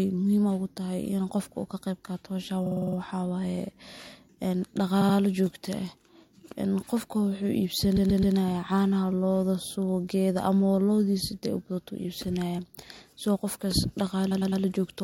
muxiim ogutaxay inu gofka kagebqato xowshaan waxaa waye in daqalaa jogta ah, en gofka wuxu ibsanaya canaxa loodha suwaqedha ama loodhisa xadhay ubadhato ayu ibsanayaa so gofkas daqalaa jogtaxaah